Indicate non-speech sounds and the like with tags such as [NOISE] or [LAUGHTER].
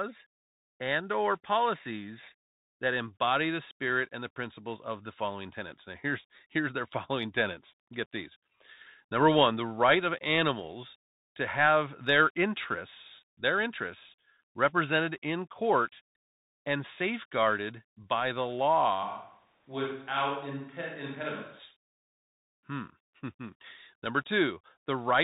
and or policies that embody the spirit and the principles of the following tenets. Now here's here's their [LAUGHS] following tenets. Get these. Number 1, the right of animals to have their interests, their interests represented in court and safeguarded by the law without impe- impediments. Hmm. [LAUGHS] Number two, the right